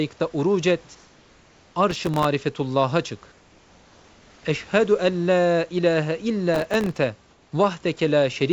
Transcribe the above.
uruc et, arş-ı marifetullah'a çık. Eşhedü en la ilahe illa ente vahdeke la